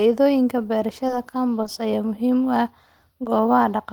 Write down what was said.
Faa'iidooyinka beerashada compost ayaa muhiim u ah kobaca